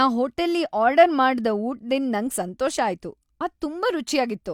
ನಾನ್ ಹೋಟೆಲ್ಲಿ ಆರ್ಡರ್ ಮಾಡ್ದ ಊಟದಿಂದ್ ನಂಗ್ ಸಂತೋಷ ಆಯ್ತು. ಅದ್ ತುಂಬಾ ರುಚಿಯಾಗಿತ್ತು.